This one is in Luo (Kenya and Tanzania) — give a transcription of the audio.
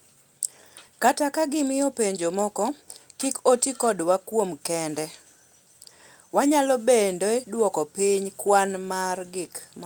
Kata ka gimiyo pinje moko kik oti kodwa kuom kinde, wanyalo bende duoko piny kwan mar gik ma